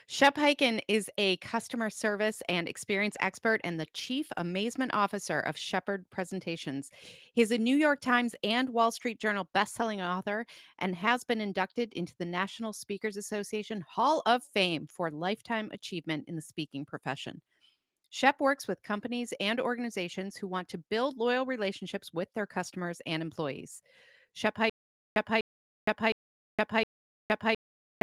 Shep Hyken is a customer service and experience expert and the chief amazement officer of Shepard Presentations. He's a New York Times and Wall Street Journal bestselling author and has been inducted into the National Speakers Association Hall of Fame for lifetime achievement in the speaking profession. Shep works with companies and organizations who want to build loyal relationships with their customers and employees. Shep Hyken's